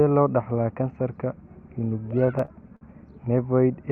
loo dhaxlaa kansarka unugyada nevoid